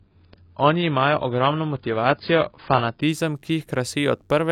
Oni imajo ogromno motivacijo, fanatizem, ki jih krasi od prve